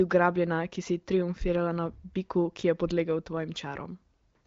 ugrabljena, ki si triumfirala na biku, ki je podlegel tvojim čarom.